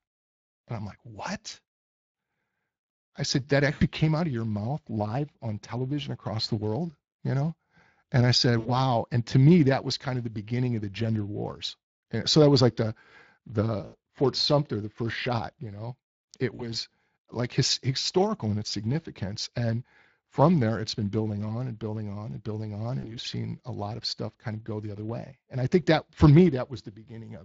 And I'm like, What? I said, That actually came out of your mouth live on television across the world, you know? And I said, wow. And to me, that was kind of the beginning of the gender wars. And so that was like the, the Fort Sumter, the first shot, you know, it was like his, historical in its significance. And from there, it's been building on and building on and building on. seen a lot of stuff kind of go the other way. And I think that for me, that was the beginning of